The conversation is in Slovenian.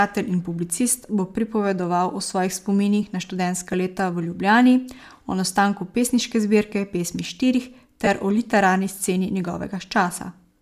pisatelj in publicist bo pripovedoval o svojih spominih na študentska leta v Ljubljani, o nastanku pesniške zbirke Pesmi štirih ter o literarni sceni njegovega časa.